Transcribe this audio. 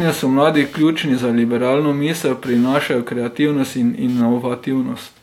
so mladi ključni za liberalno misel, prinašajo kreativnost in inovativnost.